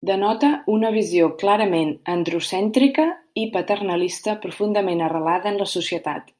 Denota una visió clarament androcèntrica i paternalista profundament arrelada en la societat.